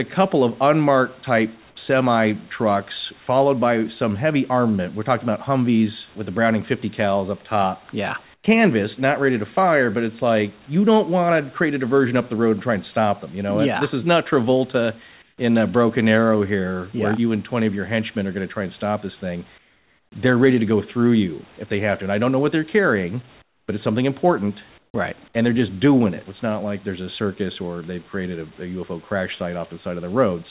a couple of unmarked type semi trucks, followed by some heavy armament. We're talking about Humvees with the Browning 50 cals up top. Yeah. Canvas, not ready to fire, but it's like you don't want to create a diversion up the road and try and stop them. You know, yeah. this is not Travolta in a broken arrow here, yeah. where you and 20 of your henchmen are going to try and stop this thing. They're ready to go through you if they have to. And I don't know what they're carrying, but it's something important Right. And they're just doing it. It's not like there's a circus or they've created a, a, UFO crash site off the side of the road.